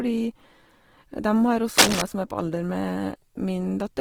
Fordi dem har også unger som er på alder med min datter.